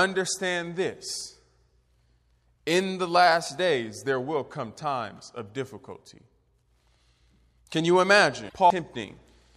understand this in the last days, there will come times of difficulty. Can you imagine Paul tempting